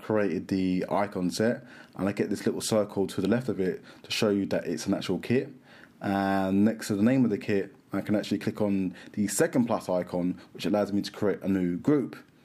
created the icon set and I get this little circle to the left of it to show you that it's an actual kit. And next to the name of the kit, I can actually click on the second plus icon, which allows me to create a new group.